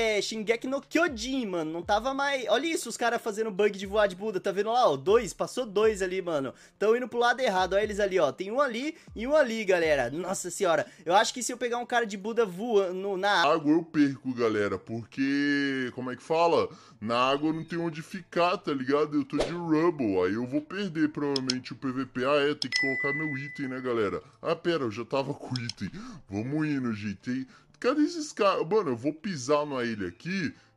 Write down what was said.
Shingeki no Kyojin, mano, não tava mais... Olha isso, os caras fazendo bug de voar de Buda, tá vendo lá, ó, dois, passou dois ali, mano. Tão indo pro lado lado errado. Olha eles ali, ó. Tem um ali e um ali, galera. Nossa senhora. Eu acho que se eu pegar um cara de Buda voando na água, eu perco, galera. Porque, como é que fala? Na água não tem onde ficar, tá ligado? Eu tô de Rubble. Aí eu vou perder, provavelmente, o PVP. Ah, é, tem que colocar meu item, né, galera? Ah, pera, eu já tava com item. Vamos indo, gente. Tem... Cadê esses caras? Mano, eu vou pisar numa ilha aqui,